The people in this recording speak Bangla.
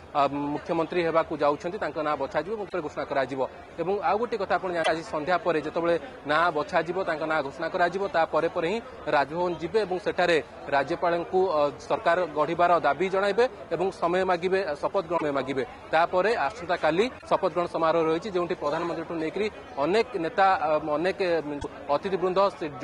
মুখ্যমন্ত্রী হওয়া যাচ্ছেন তাঁর না বছা যাব এবং তাপরে ঘোষণা করা যাব এবং আউ গোটি কথা আপনার আজ সন্ধ্যা পরে যেত না বছা যাব তাঁর না ঘোষণা করা যাব তাপরে পরে হি রাজভবন যাবে এবং সেঠারে রাজ্যপাল সরকার ଗଢ଼ିବାର ଦାବି ଜଣାଇବେ ଏବଂ ସମୟ ମାଗିବେ ଶପଥ ସମୟ ମାଗିବେ ତାପରେ ଆସନ୍ତାକାଲି ଶପଥ ଗ୍ରହଣ ସମାରୋହ ରହିଛି ଯେଉଁଠି ପ୍ରଧାନମନ୍ତ୍ରୀଠୁ ନେଇକରି ଅନେକ ନେତା ଅନେକ ଅତିଥିବୃନ୍ଦ ସେ